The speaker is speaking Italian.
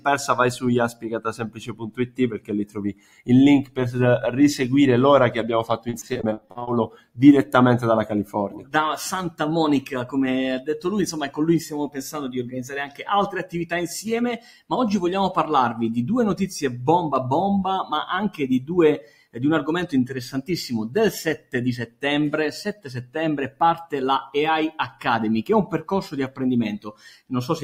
persa, vai su iaspiegatasemplice.it perché lì trovi il link per riseguire l'ora che abbiamo fatto insieme a Paolo direttamente dalla California. Da Santa Monica, come ha detto lui, insomma, con ecco, lui stiamo pensando di organizzare anche altre attività insieme. Ma oggi vogliamo parlarvi di due notizie bomba bomba, ma anche di due eh, di un argomento interessantissimo del 7 di settembre. 7 settembre parte la AI Academy, che è un percorso di apprendimento. Non so se